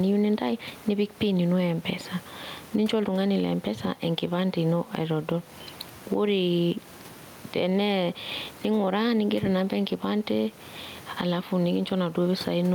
niyieu nintau, nipik PIN ino e M-PESA. Nincho oltung'ani le M-PESA enkipande ino aitodol. Ore tenee ning'uraa, niger inamba enkipande, alafu nikincho naduo pisai